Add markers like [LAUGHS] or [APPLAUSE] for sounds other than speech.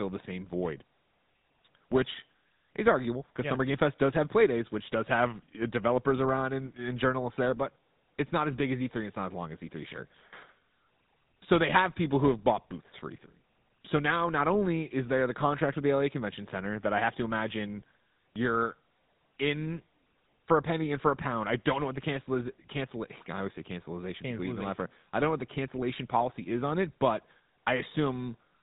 fill the same void, which." Is arguable because yeah. Summer Game Fest does have play days, which does have uh, developers around and, and journalists there, but it's not as big as E3. It's not as long as E3, sure. So they have people who have bought booths for E3. So now, not only is there the contract with the LA Convention Center that I have to imagine you're in for a penny and for a pound. I don't know what the cancel is. [LAUGHS] Cancel. I always say cancelization. cancelization. I don't know what the cancellation policy is on it, but I assume